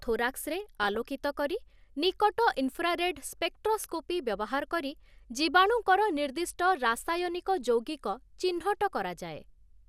ଥୋରାକ୍ସରେ ଆଲୋକିତ କରି ନିକଟ ଇନଫ୍ରାରେଡ୍ ସ୍ପେକ୍ଟ୍ରସ୍କୋପି ବ୍ୟବହାର କରି ଜୀବାଣୁଙ୍କର ନିର୍ଦ୍ଦିଷ୍ଟ ରାସାୟନିକ ଯୌଗିକ ଚିହ୍ନଟ କରାଯାଏ ।